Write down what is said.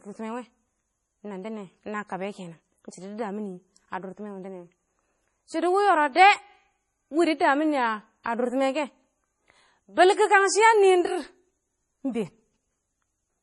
dʊrtɪmɛ wɔ, ɪng nandɛ ɪng na kabɛ kenan ɪng shɪdɔ dɪ damɪnɪ a dʊrtɪmɛ wɪndɛ nɛ wɛ, shɪdɔ wɪ yɔrɔb dɛ wɪ dɪ damɪnɪ a dʊrtɪmɛ kɛ, bɪlkɪkang shɪ a nɪɪn dɪrr ɪng been,